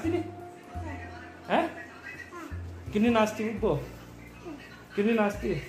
नहीं है कितनी नाचती तो कितनी नाचती